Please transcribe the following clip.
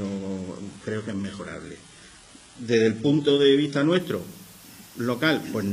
creo que es mejorable. Desde el punto de vista nuestro, local, pues